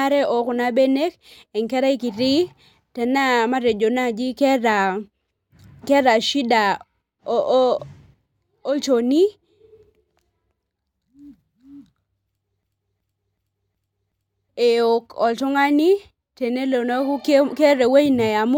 ariak okunabenek enkerai kiti taanaa matejo nai keeta shida olchoni eok oltungani tenelo na keeta ewoi naya amu